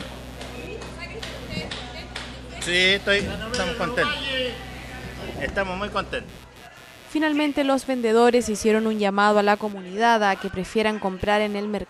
Sí, estoy, estamos contentos. Estamos muy contentos. Finalmente los vendedores hicieron un llamado a la comunidad a que prefieran comprar en el